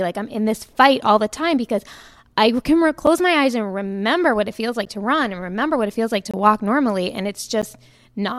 like I'm in this fight all the time because I can re- close my eyes and remember what it feels like to run and remember what it feels like to walk normally. And it's just not